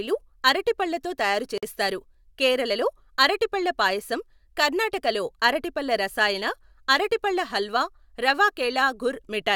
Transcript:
అరటిపళ్ళతో తయారు చేస్తారు. కేరళలో అరటిపళ్ళ పాయసం, కర్ణాటకలో అరటిపళ్ళ రసాయన, అరటిపళ్ళ హల్వా, రవా కేలా గుర్ మిఠాయి.